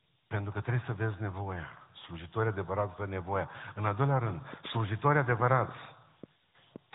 Pentru că trebuie să vezi nevoia. Slujitori adevărați vă nevoia. În al doilea rând, slujitori adevărați